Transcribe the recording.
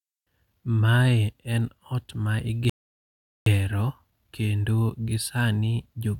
Mae en ot ma igero kendo gisani